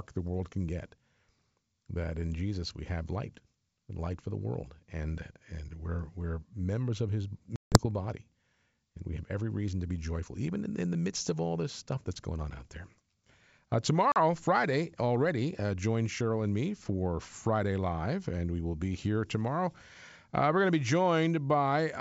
the world can get. That in Jesus we have light, light for the world and and we're we're members of his mystical body. And we have every reason to be joyful even in, in the midst of all this stuff that's going on out there. Uh, tomorrow, Friday already, uh, join Cheryl and me for Friday Live, and we will be here tomorrow. Uh, we're going to be joined by,